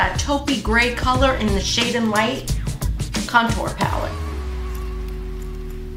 that taupey gray color in the Shade and Light contour palette.